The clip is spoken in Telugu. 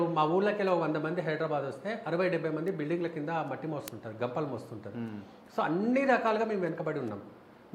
మా ఊళ్ళకి ఒక వంద మంది హైదరాబాద్ వస్తే అరవై డెబ్బై మంది బిల్డింగ్ల కింద మట్టి మోస్తుంటారు గంపలు మోస్తుంటారు సో అన్ని రకాలుగా మేము వెనుకబడి ఉన్నాం